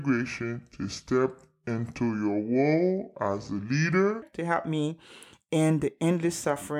integration to step into your role as a leader to help me end the endless suffering